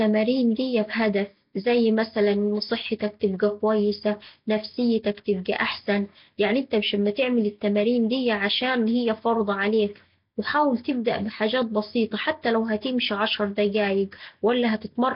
التمارين دية بهدف زي مثلا إن صحتك تبقا كويسة نفسيتك تبقا أحسن، يعني أنت مش أما تعمل التمارين دية عشان هي فرض عليك، وحاول تبدأ بحاجات بسيطة حتى لو هتمشي عشر دقايق ولا هتتمرن